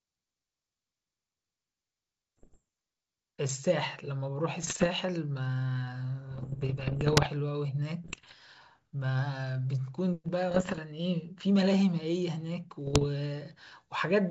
الساحل لما بروح الساحل ما بيبقى الجو حلو قوي هناك ما بتكون بقى مثلا ايه في ملاهي مائية هناك و... وحاجات